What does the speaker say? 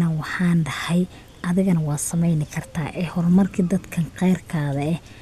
waxan dhahay adigana wad saneeyni kartaa ee horumarki dadkan qeerkaga eh